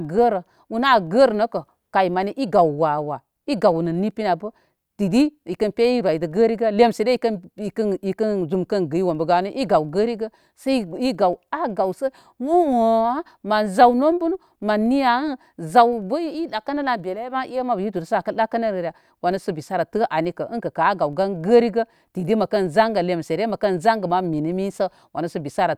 gərə. A gərə nə kə kay mani i gaw wá wá. I gaw nə nipinabə tidi ikən pəli roydə gəri gə, lemsərə ikən ikən zum kən gəy wombə gani i gaw gərigə. Sə i gaw sə a gaw mən zaw nəmbum. Mən niya zaw bə i ɗa kə ɗan belle e mabu witiru sə a re ɗa kənə gərəya? Wanəsə bisura tə anikə in kə a gaw gan gərigə diti məkən zangə nə lemsəre məkən zangə ma minə min sə wanu bisara